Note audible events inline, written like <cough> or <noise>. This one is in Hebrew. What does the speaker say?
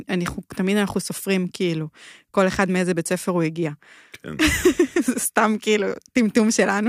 אני, תמיד אנחנו סופרים כאילו, כל אחד מאיזה בית ספר הוא הגיע. כן. <laughs> זה סתם כאילו טמטום שלנו.